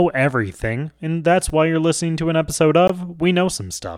everything, and that's why you're listening to an episode of We Know Some Stuff.